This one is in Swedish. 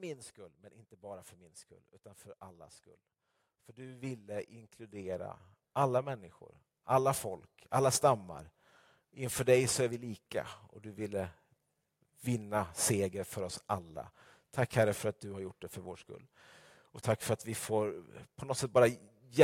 min skull, men inte bara för min skull, utan för allas skull. För du ville inkludera alla människor, alla folk, alla stammar. Inför dig så är vi lika och du ville vinna seger för oss alla. Tack Herre för att du har gjort det för vår skull. Och tack för att vi får på något sätt bara